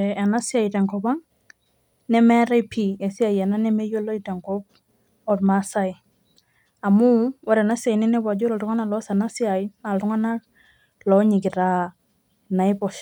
enasiai tenkop ang, nemeetae pi, esiai ena nemeyioloi tenkop ormaasai. Amu, ore enasiai ninepu ajo ore iltung'anak oas enasiai, na iltung'anak lonyikita naiposha,